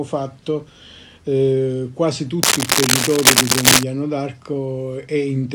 fatto eh, quasi tutto il territorio di Pomigliano d'Arco è